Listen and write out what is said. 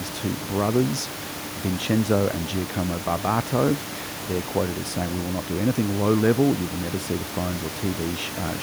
two brothers Vincenzo and Giacomo Barbato. They're quoted as saying, We will not do anything low level. You will never see the phones or TV sh- uh,